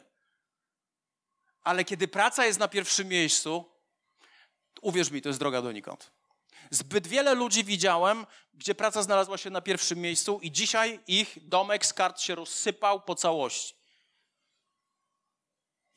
Ale kiedy praca jest na pierwszym miejscu, uwierz mi, to jest droga donikąd. Zbyt wiele ludzi widziałem, gdzie praca znalazła się na pierwszym miejscu i dzisiaj ich domek z kart się rozsypał po całości.